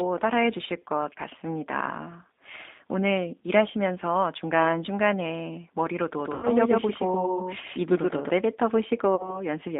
따라해 주실 것 같습니다. 오늘 일하시면서 중간중간에 머리로도 떠올려 보시고, 입으로도 내뱉어 보시고, 연습